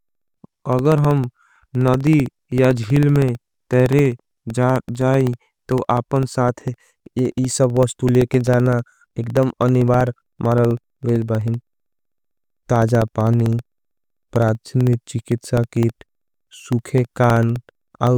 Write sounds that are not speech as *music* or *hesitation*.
अगर हम नदी या जिल में तहरे जा *hesitation* जाईं, तो आपन साथ ये इसब वस्तु लेके जाना एकड़म अनिबार मरल वेल बहिन। ताजा पानी, प्राजनी चीकित साकेट, सुखे कान,